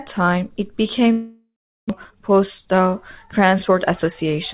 time, it became Postal Transport Association.